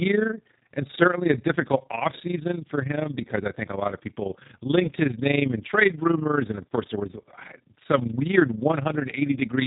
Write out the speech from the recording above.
year and certainly a difficult offseason for him because I think a lot of people linked his name in trade rumors. And of course, there was some weird 180 degree